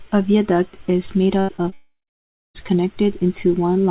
A viaduct is made up of connected into one